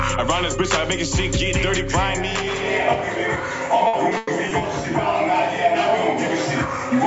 Around this bitch, I make a shit get